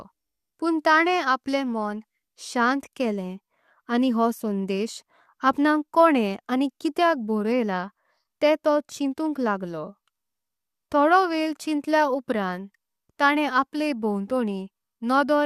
पंण ताणें आपले मों शांत केलं आनी हो संदेश। आपूंक कोणंनी आनी कित्याक बरोइलां तें तो चिंतूंक लागलो। तोड़ो वेळ चितेल्या उब्रांत ताणें आपले भोंतोंनी नोदोर